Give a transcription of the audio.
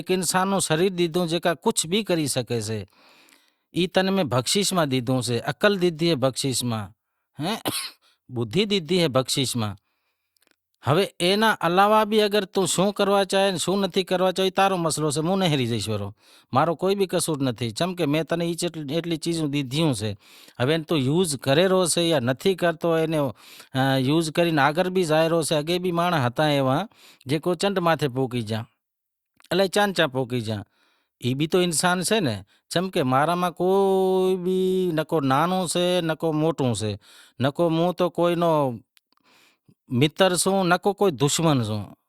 ایک انسان رو سریر ڈیدہو جیکے کجھ بھی کری سگھے سی، ای تمیں بخشش میں ڈیدہو سے، عقل ڈیدہی اے بخشش میں، بدہی ڈیدہی اے بخشش میں اگر اینا علاوہ بھی تم شوں کرنڑ چاہیں شوں نتھی کرنڑ چاہیں ای تا رو مسیلو سے، ماں رو کوئ بھی قصور نتھی چمکہ موں تیں نوں ایتلوں چیزوں ڈیدہیوں سیں، ہوے تو یوز کرے رہیو سے یا نتھی کرتو یوز کرے آگر بھی زائے رہیو سے اگے بھی ایوا مانڑو ہتا جیکو چنڈ ماتھے پوجی گیا الائے چیاں چیاں پوجی گیا، اتو انسان سے چمکہ ماں را میں نکو کو ننہو سے نکو موٹو سے نکو موں تو کوئی نوں منتر سوں نکو کوئی دشمن سوں،